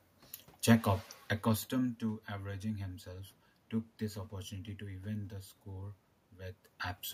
Joab, accustomed to avenging himself, took this opportunity to even the score with